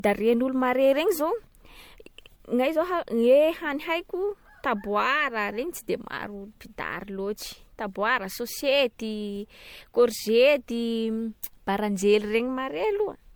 dariàn’olo mare regny zao, gnahy zao han- hoe hany haiko taboara, regny tsy maro olo mpidary loatsy. Taboara, sôsety, kôrzety, baranjely regny mare loha,